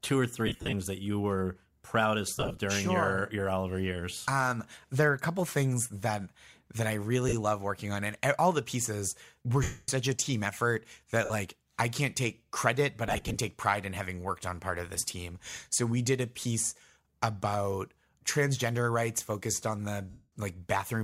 two or three things that you were proudest of during sure. your your Oliver years? Um, there are a couple things that that I really love working on, and all the pieces were such a team effort that like I can't take credit, but I can take pride in having worked on part of this team. So we did a piece about transgender rights focused on the like bathroom